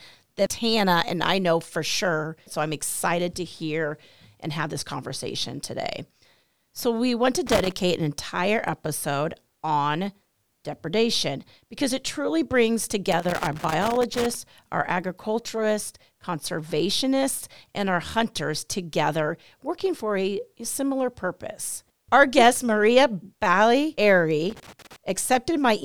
than Tana and I know for sure. So I'm excited to hear and have this conversation today. So we want to dedicate an entire episode on depredation because it truly brings together our biologists, our agriculturists, conservationists, and our hunters together working for a, a similar purpose. Our guest, Maria Bally Airy accepted my